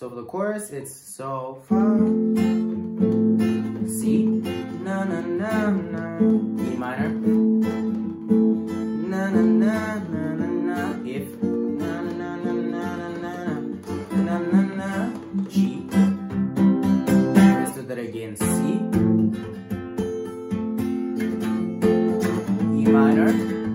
for the chorus, it's so far, C, na na na na, E minor,